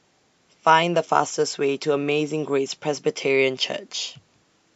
Find The fastest Way to Amazing Grace Presbyterian Church